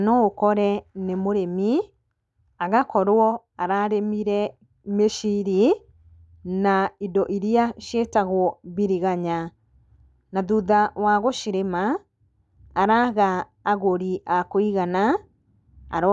no ũkore nĩ mũrĩmi. Agakorwo ararĩmire mĩciri, na indo iria cĩĩtagwo mbiriganya. Na thutha wa gũcirĩma, araga agũri a kũigana,